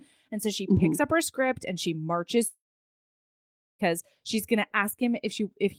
And so she mm-hmm. picks up her script and she marches because she's going to ask him if she if